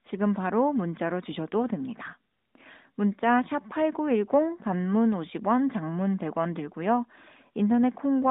지금 바로 문자로 주셔도 됩니다. 문자 샵 8910 단문 50원, 장문 100원 들고요. 인터넷 콩과